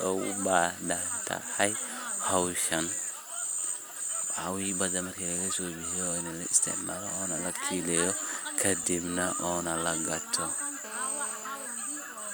ugu bahdahtaa hooshan, waxawaye bathan marki Laga isticmalah kadib setha kadib ona laga gatha.